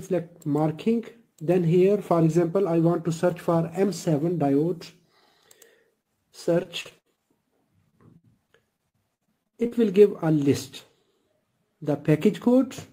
select marking then here for example I want to search for M7 diode search it will give a list the package code